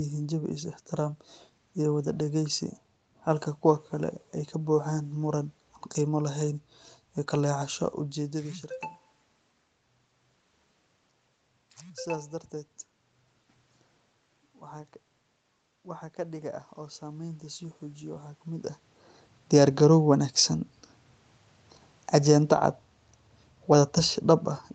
leeyihiin jawi is ixtiraam iyo wada dhageysi, halka kuwa kale ay ka buuxaan muran aan qiimo lahayn iyo ka leexasho ujeeddadii shirka. Sidaas darteed, waxa kadiga ah oo saameynta sii xoojiya waxaa ka mid ah diyaar garow wanaagsan, ajende cad, wada tashi dhab ah,